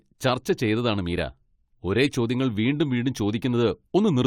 ചർച്ച ചെയ്തതാണ് മീര! ഒരേ ചോദ്യങ്ങൾ വീണ്ടും വീണ്ടും ചോദിക്കുന്നത് ഒന്ന്